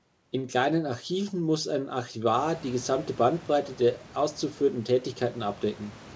In kleinen Archiven muss ein Archivar die gesamte Bandbreite der auszuführenden Tätigkeiten abdecken.